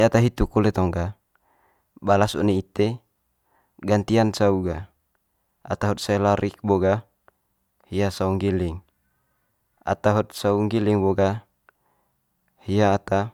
ata hitu kole tong ga balas one ite, gantian cau ga. Ata hot sau larik bo ga hia sau nggiling, ata hot sau nggiling bo ga hia ata